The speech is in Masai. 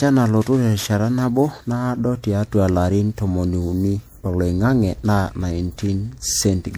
nalotu terishata nabo naado tiatua ilarin tomoniuni oloing'ang'e naa 19°C.